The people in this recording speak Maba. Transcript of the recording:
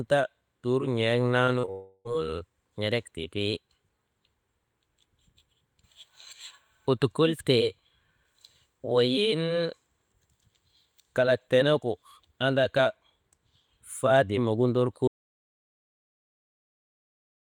ta dur n̰erek naa nuŋgu n̰erek tindri mudukulte, weyiŋ kalak tenegu andaka faatime gu ndorkun